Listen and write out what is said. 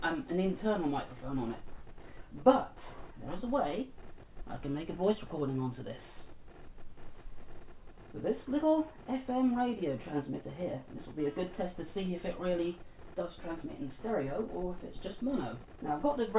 um, an internal microphone on it. But, there is a way I can make a voice recording onto this. With this little FM radio transmitter here, this will be a good test to see if it really does transmit in stereo or if it's just mono. Now I've got the